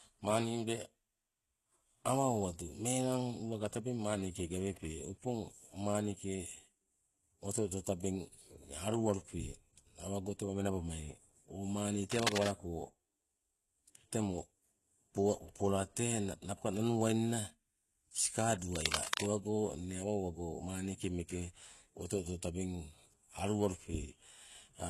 Maani ule awa owatu melang uwaka tabeng maani ke gawepe opong maani ke oto oto tabeng aluwalupe, awago tewa menabamai o maani tee awa gawalako temo pola tee napoka nanuwainna, sikaduai la tewago inne awa owago maani ke oto oto tabeng aluwalupe